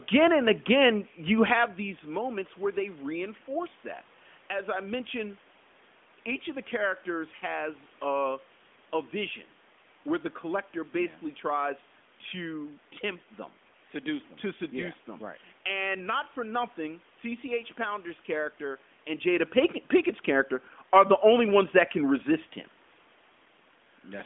again and again, you have these moments where they reinforce that. As I mentioned, each of the characters has a, a vision where the collector basically yeah. tries to tempt them seduce them. To seduce yeah, them. Right. And not for nothing, CCH Pounder's character and Jada Pinkett's character are the only ones that can resist him. That's